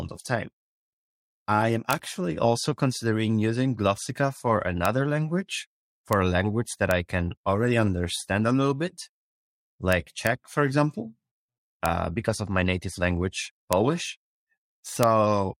of time. I am actually also considering using Glossika for another language, for a language that I can already understand a little bit, like Czech, for example, uh, because of my native language, Polish. So